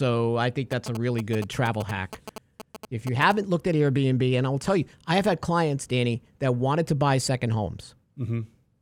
So I think that's a really good travel hack if you haven't looked at Airbnb, and I will tell you, I have had clients, Danny, that wanted to buy second homes. Mm-hmm.